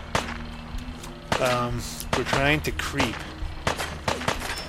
Um, we're trying to creep.